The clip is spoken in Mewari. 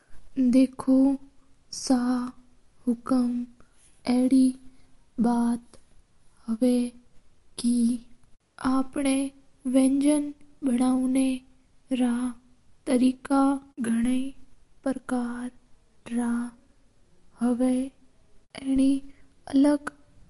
देखो सा हुकूम आप ना व्यंजन बनावण रा तरीका गणी परकर रा हवा एना अलग-अलग